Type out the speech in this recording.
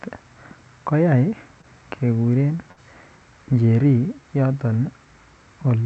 koya kekuren Njeri yoton ii